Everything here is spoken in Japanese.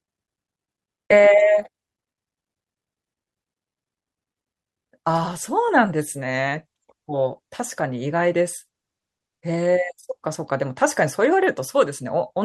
ええああ、そうなんですね。こう、確かに意外です。へえ、そっかそっか。でも確かにそう言われるとそうですね。お音